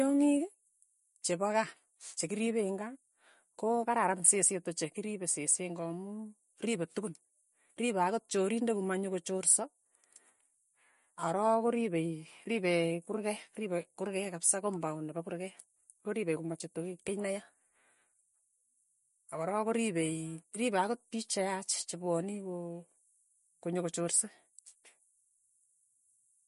tyongik chepo kaa, chekiripe eng' kaa ko kararan sesset ochei, kiripe seseet ng'amuu ripe tukun, ripe akot chorinde komanyo kochorsa, korook koripei ripe kurkee, ripe kurekee kapsa, kompaund nepo kurket, koripe komachutu kei, kiy neya, akorok koripe ripe akot pich cheyach chepwoni ko konyokochorse.